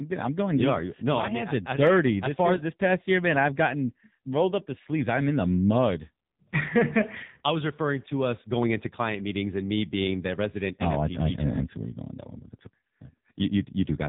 I'm good, I'm going. You deep. are. You, no, my I mean, hands are I, dirty. As this far year, as this past year, man, I've gotten rolled up the sleeves. I'm in the mud. I was referring to us going into client meetings and me being the resident oh, NFT I, I, I, I answer where you're going that one, but it's okay you, you, you do got